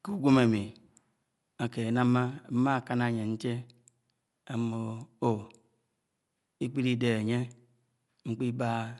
ké úgwẹm ámi áke ánámá aimá ṇkạná áyén ṇche ammo ohì ke ikpili idéhé ánye, nkpíbáhá